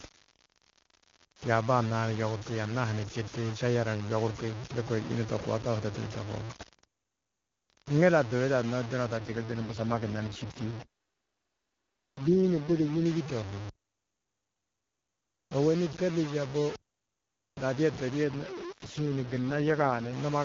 yaaba annaa-ã ni yogurki, anna-ã ha ni čiti, šeyera ni yogurki lôko yunu to koo tohudo tûrtu tohoo. Ŋila duru yidadunnodi dunoda tigirdu ni busamma gunna čîti, bî-ĩ ni budi wûnigi tohi, ôwonni têlij a bu a di yê to di yê čîĩ gunna yigaa ni numaga